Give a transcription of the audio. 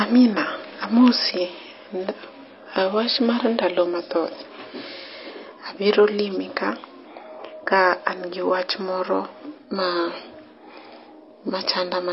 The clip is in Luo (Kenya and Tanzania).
Amina amosi. Wach mar ndalo mathoth. Abiro limi ka ka an gi wach moro ma machanda